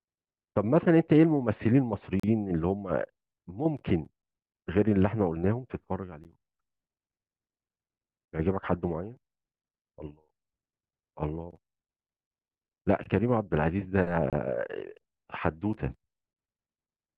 طب مثلا انت ايه الممثلين المصريين اللي هم ممكن غير اللي احنا قلناهم تتفرج عليهم يعجبك حد معين الله الله لا كريم عبد العزيز ده حدوته